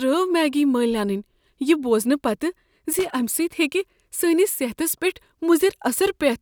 ترٲو میگی مٔلۍ انٕنۍ یہ بوزنہٕ پتہٕ ز امہ سۭتۍ ہیٚکہ سٲنس صحتس پیٹھ مضر اثر پیتھ۔